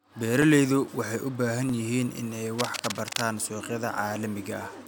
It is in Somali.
Beeralayda waxay u baahan yihiin inay wax ka bartaan suuqyada caalamiga ah.